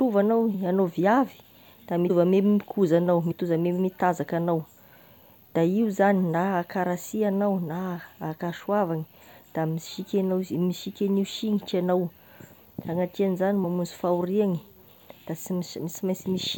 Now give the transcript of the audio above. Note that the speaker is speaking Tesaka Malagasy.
anao anao viavy da mitovy amin'ny oe mikoza agnao mitovy ame mitanzaka anao, da io zagny na ankarasia agnao gna ankasoavany da misiky enao, misiky en'io signitry anao, sanatria an'izagny mamonzy fahoriagny da sy mis-mainsy misika